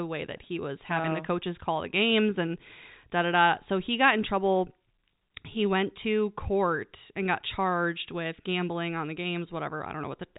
way that he was having oh. the coaches call the games and da da da so he got in trouble he went to court and got charged with gambling on the games whatever i don't know what the